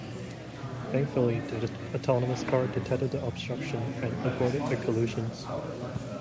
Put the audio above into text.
Thankfully the autonomous car detected the obstruction and avoided a collision.